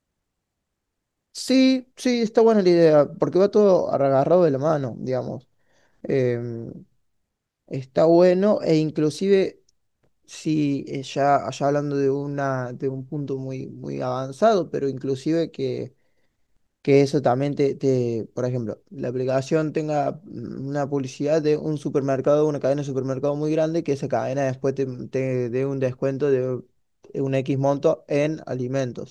Sí, sí, está buena la idea, porque va todo agarrado de la mano, digamos. Em, está bueno e inclusive Sí, eh, ya, ya hablando de una, de un punto muy, muy avanzado, pero inclusive que, que eso también te, te, por ejemplo, la aplicación tenga mm, una publicidad de un supermercado, una cadena de supermercado muy grande, que esa cadena después te, te dé un descuento de un X monto en alimentos.